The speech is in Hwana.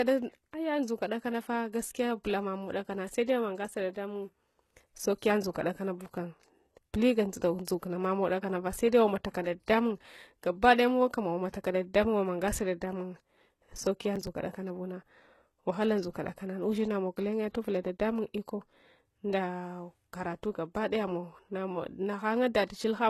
thada ayah ndzuk kuda kanfah gaskiya bulamamow dakanafah sede amunga sa dadamung sankiye ndzulsa dakanabukam buliga ndzuda ndzukmamow kudakanfah sede amawalakada dedamung gabedayamowakam amaws taka ds dadamung andamumgess dadamung saukiys ndzuks kudalan bunwahals ndzuka dakons ushinamow gulen yeatufula dcdamung iko ndakpratu gabedayan namow nagnanye dad shilhamow